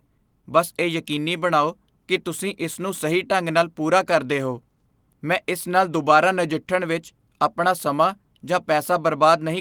ਬੱਸ ਇਹ ਯਕੀਨੀ ਬਣਾਓ ਕਿ ਤੁਸੀਂ ਇਸ ਨੂੰ ਸਹੀ ਢੰਗ ਨਾਲ ਪੂਰਾ ਕਰਦੇ ਹੋ। ਮੈਂ ਇਸ ਨਾਲ ਦੁਬਾਰਾ ਨਜਿੱਠਣ ਵਿੱਚ ਆਪਣਾ ਸਮਾਂ ਜਾਂ ਪੈਸਾ ਬਰਬਾਦ ਨਹੀਂ